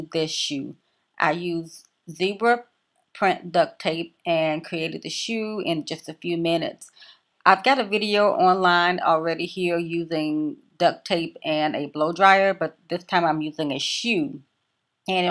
this shoe. I used zebra print duct tape and created the shoe in just a few minutes. I've got a video online already here using duct tape and a blow dryer, but this time I'm using a shoe and it